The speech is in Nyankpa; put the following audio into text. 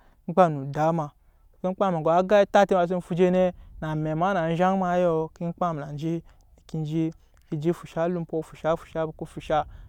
oda ma ke kpam no oga aga afat te ema senfu enje ne, na ame ma na anzhan ma eyo en ke kpam na anje ke enje keje fusha, a lumpɔ fusha fusha ko fusha